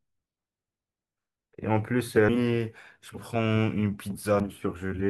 Et en plus, euh, nuit, je prends une pizza surgelée.